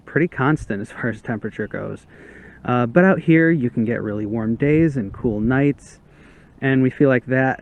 pretty constant as far as temperature goes. Uh, but out here you can get really warm days and cool nights. And we feel like that